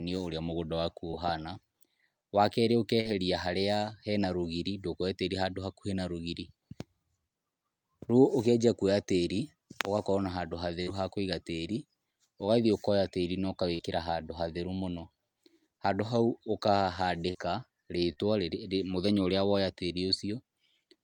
ũrĩa mũgũnda waku ũhana. Wa keerĩ ũkeheria harĩa hena rũgiri, ndũkoye tĩri handũ hakuhĩ na rũgiri. Rĩu ũkĩanjia kuoya tĩri, ũgakorwo na handũ hatheru ha kũiga tĩri, ũgathiĩ ũkoya tĩri na ũkawĩkĩra handũ hatheru mũno. Handũ hau ũkahandĩka rĩtwa rĩrĩa mũthenya ũrĩa woya tĩri ũcio,